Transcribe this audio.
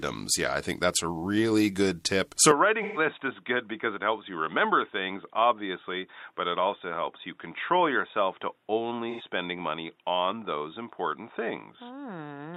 items. Yeah, I think that's a really good tip. So, writing list is good because it helps you remember things, obviously, but it also helps you control yourself to only spending money on those important things. 嗯，